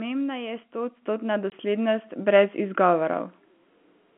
Pomembna je stoodstotna doslednost, brez izgovorov.